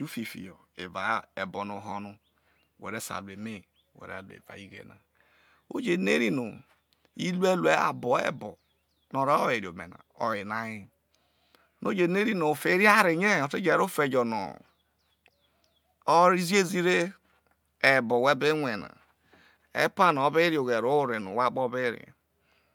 ufi fiho evao ebo na oho no whe re sai ru eme whe re ruō evao ighe oje no ere no irueru abo ebo no o ro were ome na oye na oye. oje no ere no ofe eriare rie je ro ofe jo no o o ro ziezi re ebo whe be rue na epano o be reoghere ore no ohwo akpo o be re